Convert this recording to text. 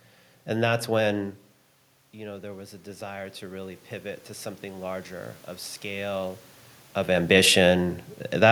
And that's when, you know, there was a desire to really pivot to something larger of scale, of ambition.